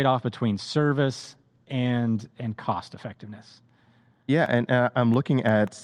off between service and and cost effectiveness. Yeah, and uh, I'm looking at